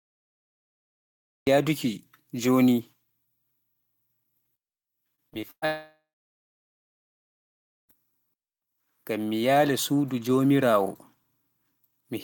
yahduki jooni, mi fa'ay ngam mi yaala Suudu Jowmiraawo, mi